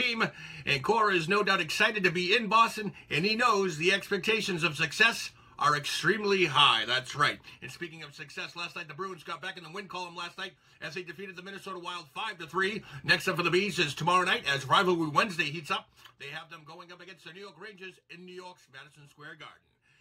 team, and Cora is no doubt excited to be in Boston, and he knows the expectations of success are extremely high. That's right. And speaking of success, last night the Bruins got back in the win column last night as they defeated the Minnesota Wild 5 to 3. Next up for the Bees is tomorrow night as Rivalry Wednesday heats up. They have them going up against the New York Rangers in New York's Madison Square Garden.